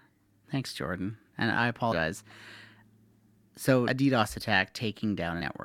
Thanks, Jordan. And I apologize. So a DDoS attack taking down a network.